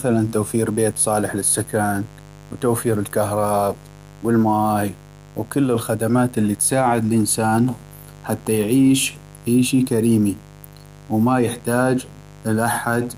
مثلاً توفير بيت صالح للسكن وتوفير الكهرب والماي وكل الخدمات اللي تساعد الانسان حتى يعيش عيشي كريمي وما يحتاج لأحد